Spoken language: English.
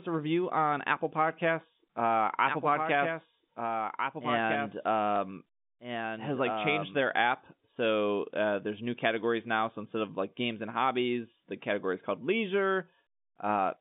us a review on Apple Podcasts. Uh, Apple Podcasts and um, has like changed their app, so uh, there's new categories now. So instead of like games and hobbies, the category is called leisure. Uh,